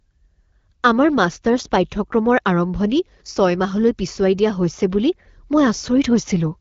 আমাৰ মাষ্টাৰ্ছ পাঠ্যক্ৰমৰ আৰম্ভণি ছয় মাহলৈ পিছুৱাই দিয়া হৈছে বুলি মই আচৰিত হৈছিলোঁ।